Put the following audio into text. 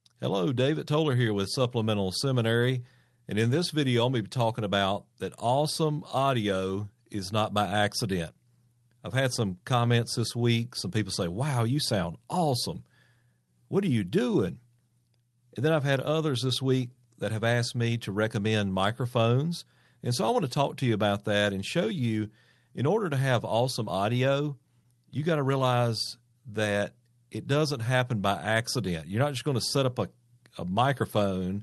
Hello, David Toller here with Supplemental Seminary. And in this video, I'm going to be talking about that awesome audio is not by accident. I've had some comments this week. Some people say, Wow, you sound awesome. What are you doing? And then I've had others this week that have asked me to recommend microphones. And so I want to talk to you about that and show you in order to have awesome audio, you got to realize that it doesn't happen by accident. You're not just going to set up a a microphone